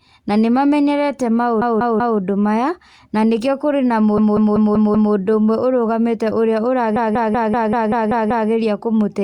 nanĩmamenyerete maũndũ maya, na nĩkĩo kũrĩ na mũndũ ũmwe ũrũgamĩte ũrĩa ũrageria kũmũteithia,